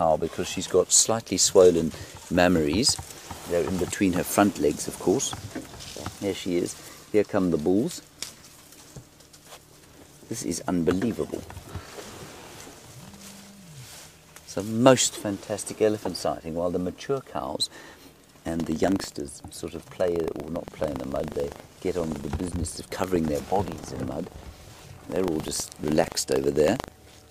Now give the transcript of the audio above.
cow because she's got slightly swollen mammaries. They're in between her front legs, of course. There she is. Here come the bulls. This is unbelievable. It's a most fantastic elephant sighting while the mature cows and the youngsters sort of play, or not play in the mud, they get on with the business of covering their bodies in mud. They're all just relaxed over there.